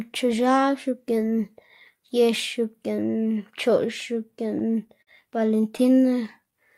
pchoꞌx- x̱ab, x̱oꞌbgiꞌn yex, x̱oꞌbgiꞌn pchoꞌx, x̱oꞌbgiꞌn balentina.